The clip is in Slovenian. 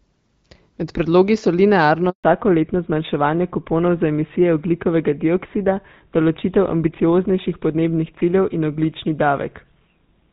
Med predlogi so linearno vsakoletno zmanjševanje kuponov za emisije ogljikovega dioksida, določitev ambicioznejših podnebnih ciljev in ogljični davek.